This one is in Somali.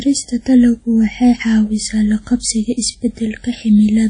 dalaggu waxay caawisaa la qabsiga isbeddelka cimilada.